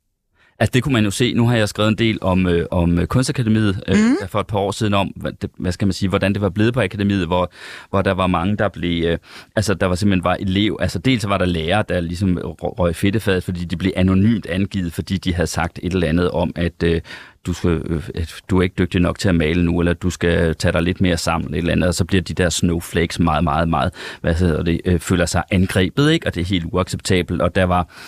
at det kunne man jo se. Nu har jeg skrevet en del om, øh, om Kunstakademiet øh, mm. for et par år siden, om hvad, det, hvad skal man sige, hvordan det var blevet på akademiet, hvor, hvor der var mange, der blev... Øh, altså, der var simpelthen var elev. Altså, dels var der lærere, der ligesom røg fedtefadet, fordi de blev anonymt angivet, fordi de havde sagt et eller andet om, at øh, du, skal, øh, du er ikke dygtig nok til at male nu, eller du skal tage dig lidt mere sammen, eller et eller andet, og så bliver de der snowflakes meget, meget, meget, hvad hedder det, øh, føler sig angrebet, ikke? og det er helt uacceptabelt, og der var